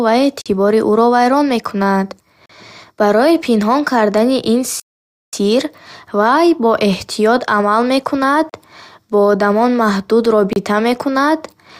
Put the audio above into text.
ва эътибори ӯро вайрон мекунад. Барои пинҳон кардани ин сирр, вай бо эҳтиёт амал мекунад, бо одамон маҳдуд робита мекунад